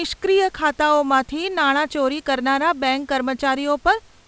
નિષ્ક્રિય ખાતાઓમાંથી નાણાં ચોરી કરનારા બેંક કર્મચારીઓ પર